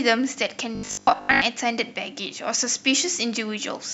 that can spot unattended baggage or suspicious individuals